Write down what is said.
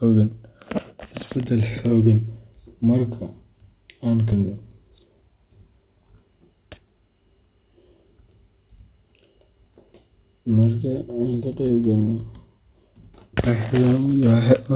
hogan. Marka aan ka